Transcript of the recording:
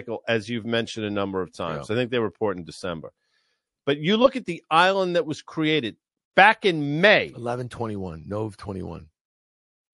cycle, as you've mentioned a number of times. Yeah. I think they report in December. But you look at the island that was created back in May. eleven twenty-one, Nov 21.